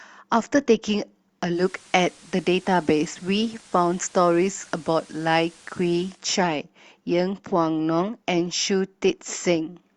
after taking a look at the database we found stories about Lai Kew Chai Yeng Pway Ngon and Shui Tit Sing